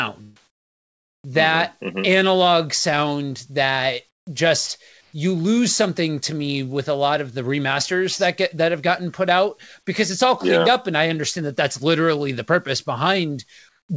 sound, mm-hmm, that mm-hmm. analog sound that just you lose something to me with a lot of the remasters that get that have gotten put out because it's all cleaned yeah. up and I understand that that's literally the purpose behind